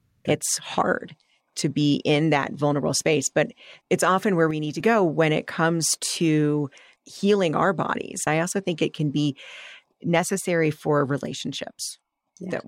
it's hard to be in that vulnerable space, but it's often where we need to go when it comes to healing our bodies. I also think it can be necessary for relationships yeah. that